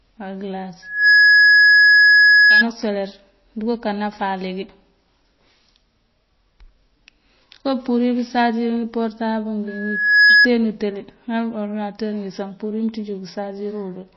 ná ngëlas. Pano soler duko ká náfá leengi. wokoo purir kasarëgir portable ngí, pënten utele, ŋal ngëë orëdinatër mëmpurir mëënţíj uwël këësarësir uwël